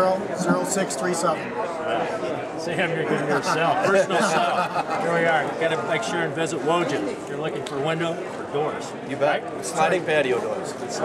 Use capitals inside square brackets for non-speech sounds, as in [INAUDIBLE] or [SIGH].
330 0637. Sam, you're getting yourself. Personal self. [LAUGHS] Here we are. Got to make sure and visit Wojan. If you're looking for window or doors. You bet. Right? Sliding Sorry. patio doors.